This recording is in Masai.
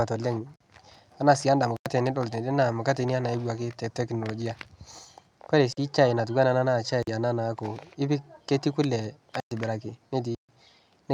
oleng, ore sii enda kukate tenidol tende naa enukate inia nayawuaki te tekinologia. Ore sii shai natiu anaa ena naa shai ena naa ketii kule aitobiraki netii